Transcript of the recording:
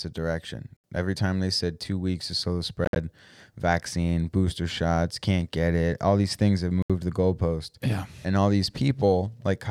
direction. Every time they said two weeks to slow the spread, vaccine, booster shots, can't get it, all these things have moved the goalpost. Yeah. And all these people like